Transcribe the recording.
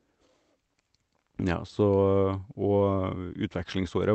Nja, så og utvekslingsåret